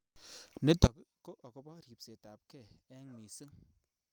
"Nitok ko akopo ripset ap kei ing mising"